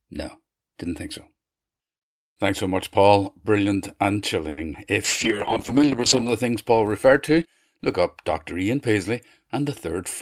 No, didn't think so. Thanks so much, Paul. Brilliant and chilling. If you're unfamiliar with some of the things Paul referred to, look up Dr. Ian Paisley and the Third